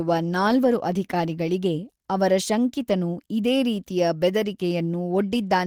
ನಾಲ್ವರು ಅಧಿಕಾರಿಗಳಿಗೆ ಅವರ ಶಂಕಿತನು ಇದೇ ರೀತಿಯ ಬೆದರಿಕೆಯನ್ನು ಒಡ್ಡಿದ್ದಾನೆ